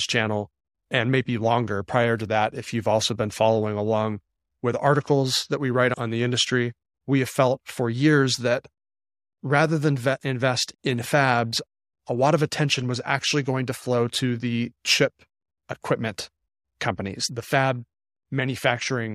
channel and maybe longer prior to that if you've also been following along with articles that we write on the industry. We have felt for years that rather than ve- invest in fabs, a lot of attention was actually going to flow to the chip equipment companies, the fab manufacturing